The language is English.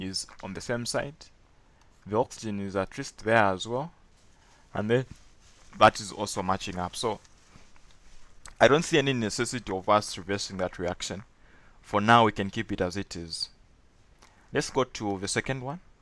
is on the same side. The oxygen is at least there as well. And then that is also matching up. So I don't see any necessity of us reversing that reaction. For now, we can keep it as it is. Let's go to the second one.